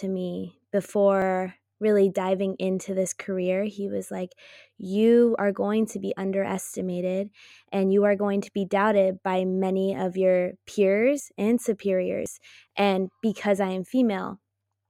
to me before really diving into this career, he was like, You are going to be underestimated and you are going to be doubted by many of your peers and superiors. And because I am female.